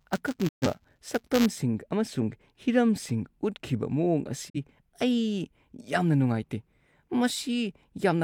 ꯑꯀꯛꯅꯕ ꯁꯛꯇꯝꯁꯤꯡ ꯑꯃꯁꯨꯡ ꯍꯤꯔꯝꯁꯤꯡ ꯎꯠꯈꯤꯕ ꯃꯑꯣꯡ ꯑꯁꯤ ꯑꯩ ꯌꯥꯝꯅ ꯅꯨꯡꯉꯥꯏꯇꯦ꯫ ꯃꯁꯤ ꯌꯥꯝꯅ